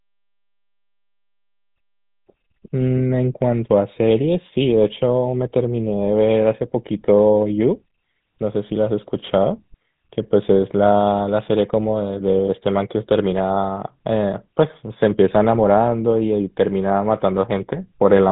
Mm, en cuanto a series, sí, de hecho me terminé de ver hace poquito You. no sé si las has escuchado, que pues es la, la serie como de, de este man que termina, eh, pues se empieza enamorando y, y termina matando gente por el